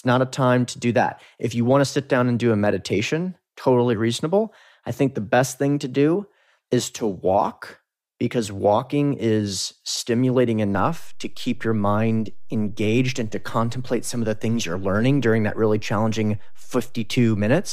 not a time to do that. If you want to sit down and do a meditation, totally reasonable. I think the best thing to do is to walk because walking is stimulating enough to keep your mind engaged and to contemplate some of the things you're learning during that really challenging 52 minutes.